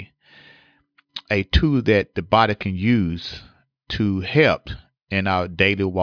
a tool that the body can use to help in our daily walk